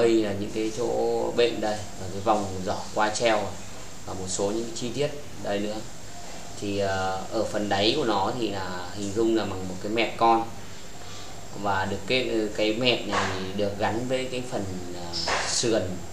là những cái chỗ bệnh đây và cái vòng giỏ qua treo và một số những chi tiết đây nữa thì ờ, ở phần đáy của nó thì là hình dung là bằng một cái mẹt con và được ờ, cái cái mẹt này được gắn với cái phần ờ, sườn